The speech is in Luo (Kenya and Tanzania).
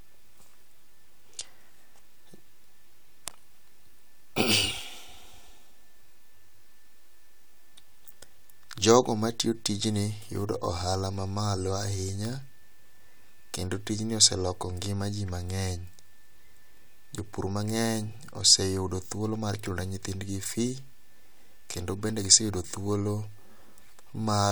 Jogo matiyo tijni yudo ohala mamalo ahinya kendo tijni oseloko ngima ji mang'eny. Jopur mang'eny oseyudo thuolo mar chulo ne nyithindgi fis, kendo giseyudo thuolo mar